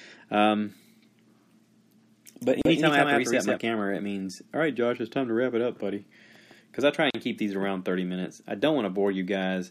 um, but anytime I have to reset my camera, it means, all right, Josh, it's time to wrap it up, buddy. Because I try and keep these around 30 minutes. I don't want to bore you guys.